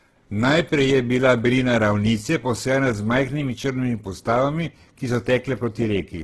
Najprej je bila belina ravnice, posejana z majhnimi črnimi postavami, ki so tekle proti reki.